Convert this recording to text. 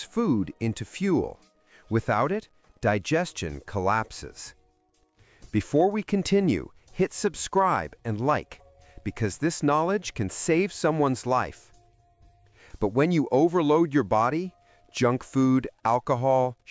food into fuel. Without it, digestion collapses. Before we continue, hit subscribe and like, because this knowledge can save someone's life. But when you overload your body, junk food, alcohol,